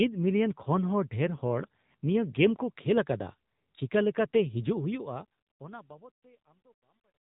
ᱢᱤᱫ ᱢᱤᱞᱤᱭᱚᱱ ᱠᱷᱚᱱ ᱦᱚᱸ ᱰᱷᱮᱨ ᱦᱚᱲ ᱱᱤᱭᱟᱹ ᱜᱮᱢ ᱠᱚ ᱠᱷᱮᱞ ᱟᱠᱟᱫᱟ ᱾ ᱪᱮᱠᱟ ᱞᱮᱠᱟᱛᱮ ᱦᱤᱡᱩᱜ ᱦᱩᱭᱩᱜᱼᱟ ᱚᱱᱟ ᱵᱟᱵᱚᱫᱛᱮ ᱟᱢ ᱫᱚ ᱵᱟᱢ ᱵᱟᱰᱟᱭᱟ